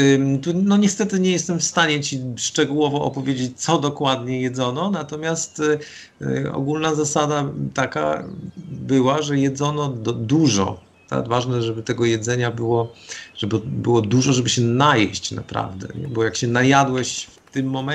tu no niestety nie jestem w stanie Ci szczegółowo opowiedzieć, co dokładnie jedzono, natomiast y, y, ogólna zasada taka była, że jedzono do, dużo. Tak? Ważne, żeby tego jedzenia było, żeby było dużo, żeby się najeść naprawdę. Nie? Bo jak się najadłeś w tym momencie,